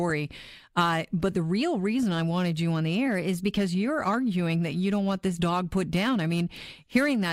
story, uh, but the real reason I wanted you on the air is because you're arguing that you don't want this dog put down. I mean, hearing that